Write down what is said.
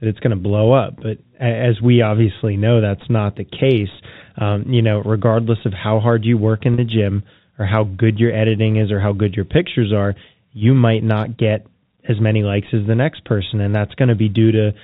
that it's going to blow up. But as we obviously know, that's not the case. Um, you know, regardless of how hard you work in the gym or how good your editing is or how good your pictures are, you might not get as many likes as the next person. And that's going to be due to